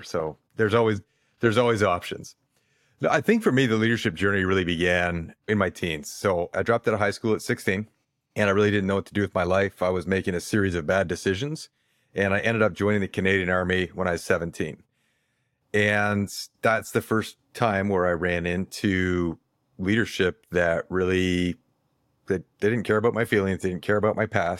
So there's always there's always options. I think for me, the leadership journey really began in my teens. So I dropped out of high school at 16 and I really didn't know what to do with my life. I was making a series of bad decisions and I ended up joining the Canadian Army when I was 17. And that's the first time where I ran into leadership that really they, they didn't care about my feelings, they didn't care about my past.